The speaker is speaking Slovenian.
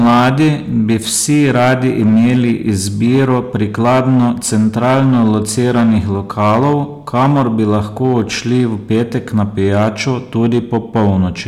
mladi, bi vsi radi imeli izbiro prikladno centralno lociranih lokalov, kamor bi lahko odšli v petek na pijačo tudi po polnoči.